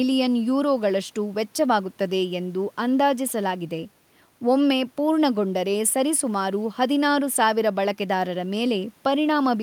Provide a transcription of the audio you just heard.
million ಯುರೋಗಳಷ್ಟು ವೆಚ್ಚವಾಗುತ್ತದೆ ಎಂದು ಅಂದಾಜಿಸಲಾಗಿದೆ, ಒಮ್ಮೆ ಪೂರ್ಣಗೊಂಡರೆ ಸರಿಸುಮಾರು ೧೬,೦೦೦ ಬಳಕೆದಾರರ ಮೇಲೆ ಪರಿಣಾಮ